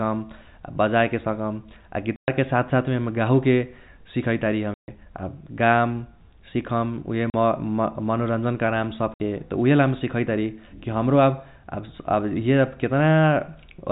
सिखम बजाएके सकम आ गिटारके साथ साथ गाहुजे सिखाइतरी हमे आब गाम सिखम उहे मनोरंजन कराम सबके त उहेला हम सिखाइतारी कि हमरो आब इहे आब केतना